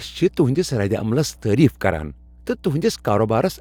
چھ تہنٛدس ردعملس تٲریف کران تہٕ تہنٛدس کارٕبارس